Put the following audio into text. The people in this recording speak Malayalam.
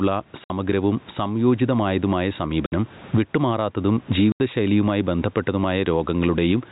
സമഗ്രവും സംയോജിതമായതുമായ സമീപനം വിട്ടുമാറാത്തതും ജീവിതലൈിയുമായി ബന്ധപ്പെട്ടതുമായ രോഗങ്ങളുടെയും